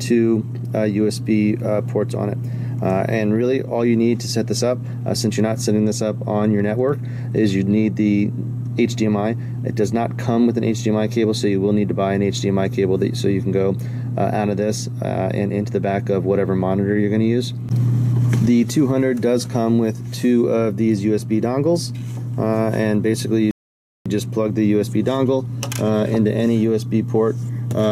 two USB uh, ports on it. and really, all you need to set this up, since you're not setting this up on your network, is you need the HDMI. It does not come with an HDMI cable, so you will need to buy an HDMI cable that, so you can go out of this and into the back of whatever monitor you're going to use. The 200 does come with two of these USB dongles, uh, and basically you just plug the USB dongle uh, into any USB port uh,